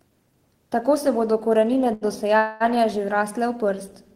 Tako se bodo korenine do sajenja že vrasle v prst.